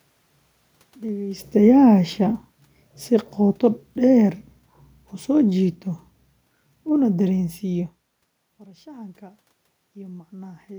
dhagaystayaasha si qoto dheer u soo jiito una dareensiiyo farshaxanka iyo macnaha